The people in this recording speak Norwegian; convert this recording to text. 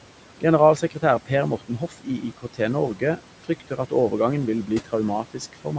Generalsekretær Per Morten Hoff i IKT-Norge frykter at overgangen vil bli traumatisk for